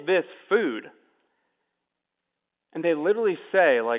this food? And they literally say, like,